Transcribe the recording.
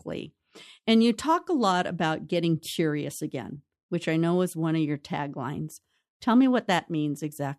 And you talk a lot about getting curious again, which I know is one of your taglines. Tell me what that means exactly.